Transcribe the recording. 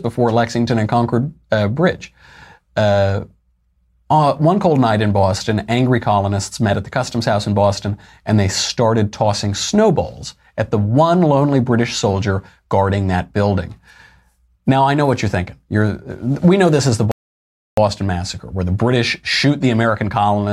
before Lexington and Concord uh, Bridge. Uh, uh, one cold night in Boston, angry colonists met at the Customs House in Boston and they started tossing snowballs at the one lonely British soldier guarding that building. Now, I know what you're thinking. You're, we know this is the Boston Massacre, where the British shoot the American colonists,